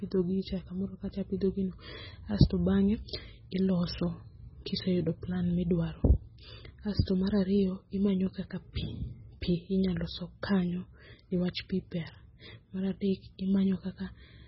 apidho gicha, kamoro kacha apidho gino asto bange iloso kiseyudo plan midwaro. Asto mar ariyo imanyo kaka pii, pii inya loso kanyo niwach pii ber. Mar adek imanyo